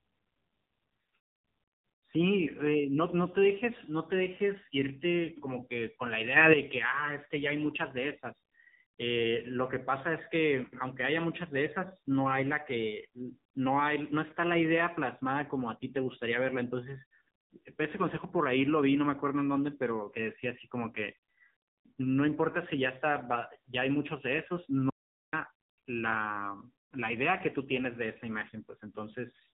Sí, eh, no, no te dejes, no te dejes irte como que con la idea de que, ah, es que ya hay muchas de esas. Eh, lo que pasa es que aunque haya muchas de esas, no hay la que, no hay, no está la idea plasmada como a ti te gustaría verla. Entonces, ese consejo por ahí lo vi, no me acuerdo en dónde, pero que decía así como que no importa si ya está, ya hay muchos de esos, no está la, la idea que tú tienes de esa imagen, pues entonces,